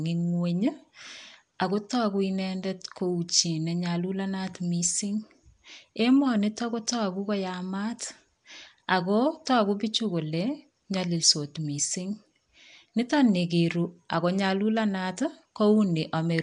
ng'uny akotoku inendet kou chi nenyalulanat mising. Emonito kotoku koyamat ako tuku bichu kole nyolilsot mising. Nitonikiru akonyalulanat ko uni ome